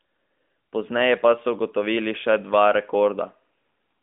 Pozneje pa so ugotovili še dva rekorda.